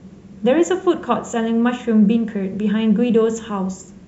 there is a food court selling Mushroom Beancurd behind Guido's house